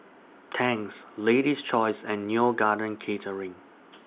Tangs Lady's Choice and Neo Garden Catering